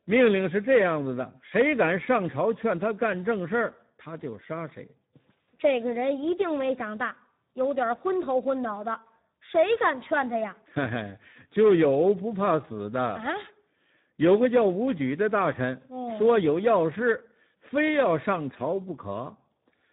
命令是这样子的：谁敢上朝劝他干正事儿，他就杀谁。这个人一定没长大，有点昏头昏脑的。谁敢劝他呀？嘿嘿，就有不怕死的啊！有个叫武举的大臣说有要事，非要上朝不可。